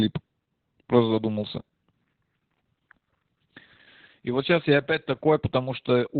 Просто задумался. И вот сейчас я опять такой, потому что...